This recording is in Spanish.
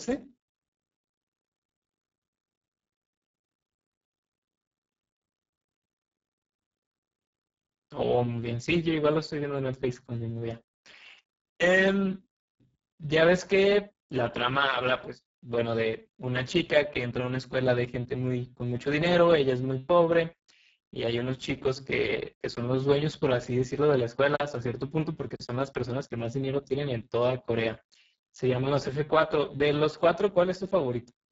viste? Oh, muy bien, sí, yo igual lo estoy viendo en Netflix con mi novia. Em, Ya ves que la trama habla, pues, bueno, de una chica que entra a una escuela de gente muy con mucho dinero, ella es muy pobre, y hay unos chicos que, que son los dueños, por así decirlo, de la escuela hasta cierto punto, porque son las personas que más dinero tienen en toda Corea. Se llaman los f cuatro De los cuatro, ¿cuál es tu favorito?